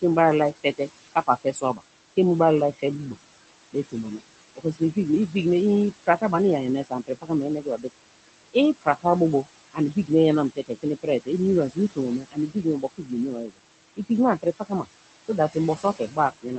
ke mu brulala fe te, kappa fe sua bu, ke mu brulala fe bu ba me tombo me oko sme igbigi me; éhn igbiki me krakra bo ani nyana ye so, ani pri pakaba ma me ani nengi ba, buti krakra bu bu ani igbiki me nyana te ke kini prite tei inimim me tombo, me mbo ke ibiye mie ba bebe n igbiki me ani pri pakama so that mbo so ke ba nyana te